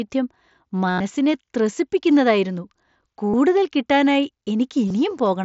വൈവിധ്യം മനസ്സിനെ ത്രസിപ്പിക്കുന്നതായിരുന്നു! കൂടുതൽ കിട്ടാനായി എനിക്ക് ഇനിയും പോകണം